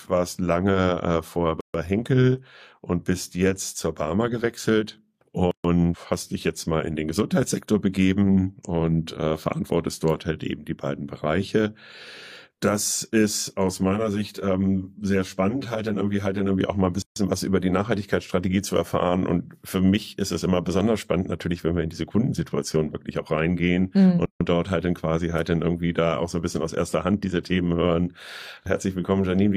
warst lange äh, vorher bei Henkel und bist jetzt zur Barmer gewechselt und hast dich jetzt mal in den Gesundheitssektor begeben und äh, verantwortest dort halt eben die beiden Bereiche. Das ist aus meiner Sicht ähm, sehr spannend, halt dann irgendwie halt dann irgendwie auch mal ein bisschen was über die Nachhaltigkeitsstrategie zu erfahren. Und für mich ist es immer besonders spannend, natürlich, wenn wir in diese Kundensituation wirklich auch reingehen mhm. und dort halt dann quasi halt dann irgendwie da auch so ein bisschen aus erster Hand diese Themen hören. Herzlich willkommen, Janine. Wie